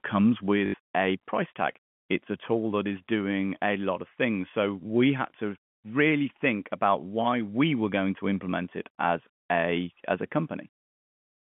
comes with a price tag. It's a tool that is doing a lot of things. So we had to really think about why we were going to implement it as a as a company.